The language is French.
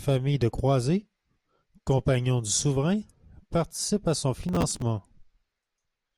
familles de croisés, compagnons du souverain, participent à son financement.